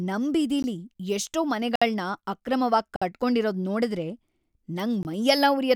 ನಮ್ ಬೀದಿಲಿ ಎಷ್ಟೋ ಮನೆಗಳ್ನ ಅಕ್ರಮವಾಗ್ ಕಟ್ಕೊಂಡಿರೋದ್‌ ನೋಡಿದ್ರೆ ನಂಗ್ ಮೈಯೆಲ್ಲ ಉರ್ಯುತ್ತೆ.